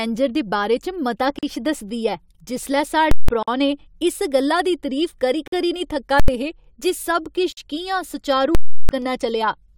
Manager दे बारे च मता किश दसदी ऐ जिसलै साढ़े परौह्ने इस गल्ला दी तरीफ करी करी नेईं थक्का दे हे जे सब किश कि'यां सुचारू कन्नै चलेआ।